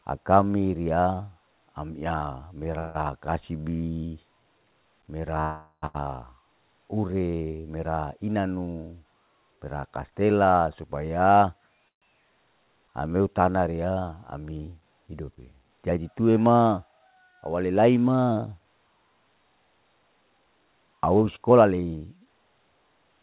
Akami riya ami aa mi raa kasibi, miraa ure, miraa inanu, miraa kastela supaya ami utana riya ami hidope, jadi tue ma, awale lai ma aueu skola lei,